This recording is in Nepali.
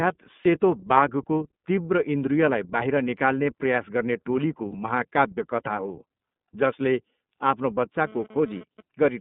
सेतो बाघको तीव्र इन्द्रियलाई बाहिर निकाल्ने प्रयास गर्ने टोलीको महाकाव्य कथा हो जसले आफ्नो बच्चाको खोजी